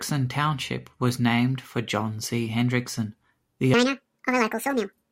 Township was named for John C. Hendrickson, the owner of a local sawmill.